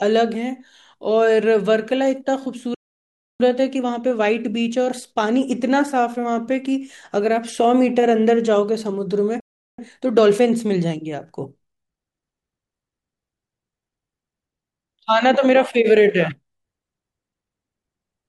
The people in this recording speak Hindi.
अलग हैं और वर्कला इतना खूबसूरत है कि वहाँ पे वाइट बीच है और पानी इतना साफ है वहाँ पे कि अगर आप सौ मीटर अंदर जाओगे समुद्र में तो डॉल्फिन्स मिल जाएंगी आपको खाना तो मेरा फेवरेट है